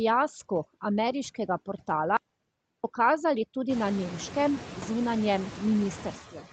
fiasku ameriškega portala pokazali tudi na nemškem zunanjem ministrstvu.